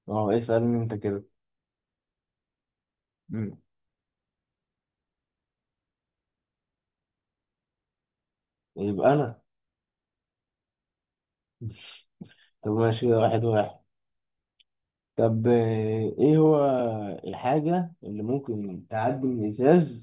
اه اسألني انت كده مم. يبقى انا طب ماشي كده واحد واحد طب آه، ايه هو الحاجة اللي ممكن تعدي من الازاز